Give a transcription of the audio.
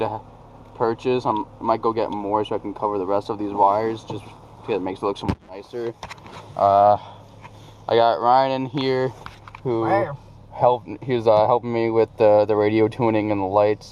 to purchase. I'm, i might go get more so I can cover the rest of these wires just because it makes it look so much nicer. Uh, I got Ryan in here who wow. helped. He's uh, helping me with the the radio tuning and the lights.